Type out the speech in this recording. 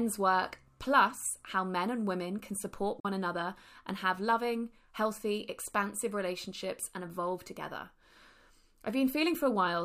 work, plus how men and women can support one another and have loving, healthy, expansive relationships and evolve together. I've been feeling for a while